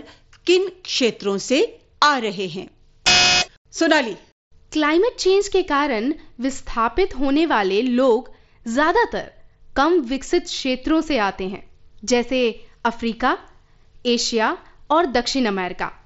किन क्षेत्रों से आ रहे हैं सोनाली क्लाइमेट चेंज के कारण विस्थापित होने वाले लोग ज्यादातर कम विकसित क्षेत्रों से आते हैं जैसे अफ्रीका एशिया और दक्षिण अमेरिका